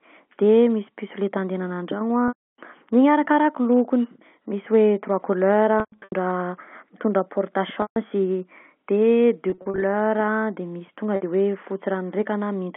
de misy piso le tandegnagna an-dragno a igny arakaraky lokony, misy hoe trois couleurs mitondra mitondra porte chance, de deux couleurs a, de misy tonga de fotsy ranoraika na mintina